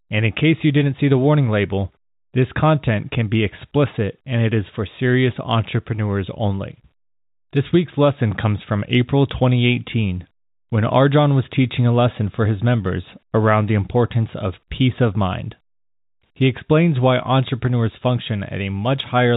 And in case you didn't see the warning label, this content can be explicit and it is for serious entrepreneurs only. This week's lesson comes from April 2018 when RJon was teaching a lesson for his members around the importance of peace of mind. He explains why entrepreneurs function at a much higher